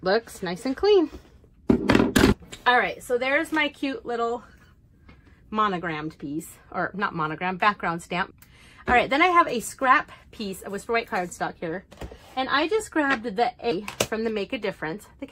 looks nice and clean. All right, so there's my cute little monogrammed piece, or not monogram, background stamp. All right, then I have a scrap piece of Whisper White cardstock here. And I just grabbed the A from the Make a Difference, the